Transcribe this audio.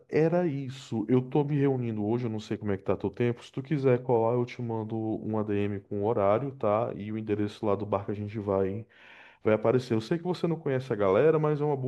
era isso. Eu tô me reunindo hoje, eu não sei como é que tá teu tempo. Se tu quiser colar, eu te mando um ADM com o horário, tá? E o endereço lá do bar que a gente vai, vai aparecer. Eu sei que você não conhece a galera, mas é uma